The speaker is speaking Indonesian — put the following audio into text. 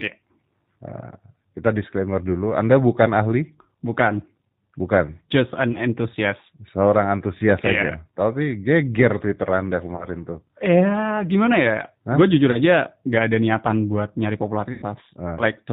yeah. Iya. uh, kita disclaimer dulu Anda bukan ahli Bukan. Bukan. Just an enthusiast. Seorang antusias yeah. aja. Tapi geger Twitter Anda kemarin tuh. Ya, gimana ya? Gue jujur aja gak ada niatan buat nyari popularitas. Uh. Like